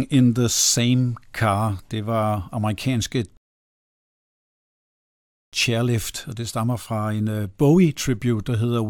in the Same Car. Det var amerikanske Chairlift, og det stammer fra en øh, Bowie-tribute, der hedder